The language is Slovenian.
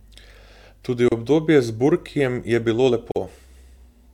Tudi obdobje z Burkijem je bilo lepo.